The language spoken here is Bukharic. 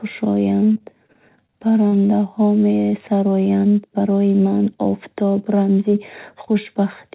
мекушоянд, парандаҳо месароянд. Барои ман офтоб рамзи хушбахтӣ